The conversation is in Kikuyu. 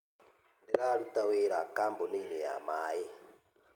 Ndĩraruta wĩra kambuni-inĩ ya maĩ.